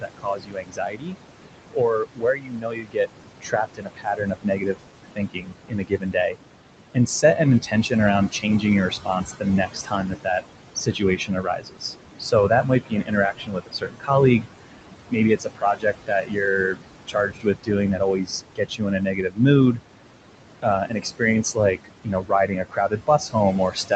that cause you anxiety or where you know you get trapped in a pattern of negative thinking in a given day and set an intention around changing your response the next time that that situation arises. So that might be an interaction with a certain colleague. Maybe it's a project that you're charged with doing that always gets you in a negative mood. Uh, an experience like you know riding a crowded bus home or stepping